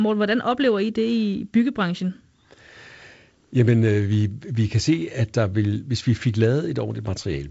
Morten, hvordan oplever I det i byggebranchen? Jamen, øh, vi, vi kan se, at der vil, hvis vi fik lavet et ordentligt